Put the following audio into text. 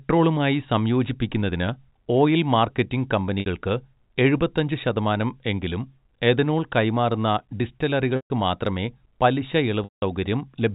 പെട്രോളുമായി സംയോജിപ്പിക്കുന്നതിന് oil marketing കമ്പനികൾക്ക് എഴുപത്തഞ്ച് ശതമാനം എങ്കിലും എഥനോൾ കൈമാറുന്ന ഡിസ്റ്റിലറികൾക്ക് മാത്രമേ പലിശഇളവ് സൗകര്യം